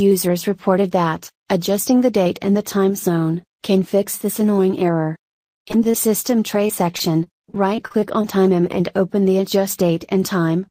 users reported that, adjusting the date and the time zone, can fix this annoying error. In the System Tray section, right-click on TimeM and open the Adjust Date and Time